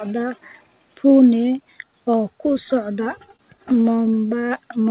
socda pune oo ku socda